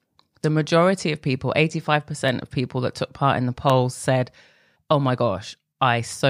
the majority of people, 85% of people that took part in the polls said, Oh my gosh, I so